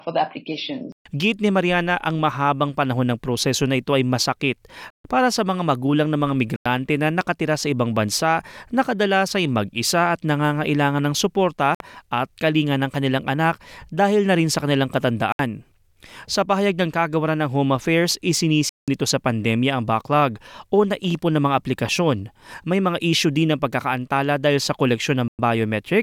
for the applications. Git ni Mariana ang mahabang panahon ng proseso na ito ay masakit para sa mga magulang ng mga migrante na nakatira sa ibang bansa na kadalas ay mag-isa at nangangailangan ng suporta at kalinga ng kanilang anak dahil na rin sa kanilang katandaan. Sa pahayag ng kagawaran ng Home Affairs, isinisi nito sa pandemya ang backlog o naipon ng mga aplikasyon. May mga issue din ng pagkakaantala dahil sa koleksyon ng biometric,